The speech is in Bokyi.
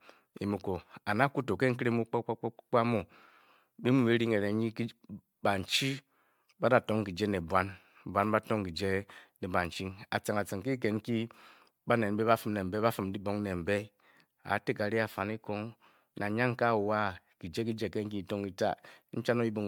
e-mu ko ke nkere mu ejii nyi kpakpa kyije kyi nuu ko byi-mu byimu byi-to ng bari kyjie bmchi o. tong wan eman kyjie bwan to ba-tong kyjie ne bachi acceringaciring ke kyiket n kyi banet mbe ba-fim dybong ne mbe, aatigs a-ri afe. nikong nang nya ke a-waa, kyi-tong ng kyikyije nchan o. yap o.